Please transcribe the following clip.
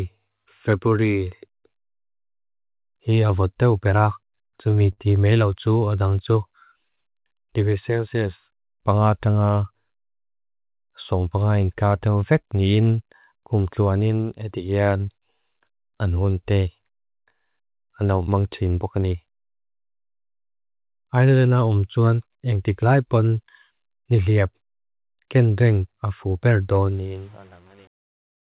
feburi hi avoteu perak tumiti me lau tsu adang tsu. Dibisensis pangatanga songpangain kataw vek ngi in kumkluan in eti ian an hun te. Anaw mang chin pokani. Aerellena omchuan eng tiklaipon ni liep. Kendeng afu perdonin alanganik.